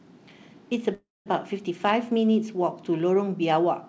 it's about fifty five minutes' walk to Lorong Biawak